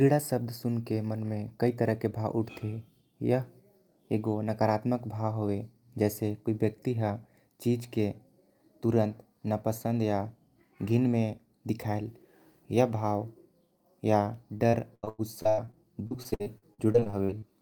घृणा शब्द सुन के मन म बहुते तरह के भाव उठते। जो कि नकारात्मक होथे। जेमा व्यक्ति कोई चीज़ के नापसन्द करथे। अउ घिन दिखाथे। यह भाव डर अउ गुस्सा से जुड़ल रहेल।